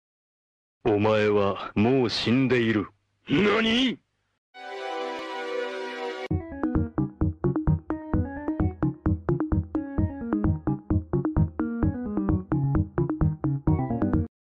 お前はもう死んでいる。何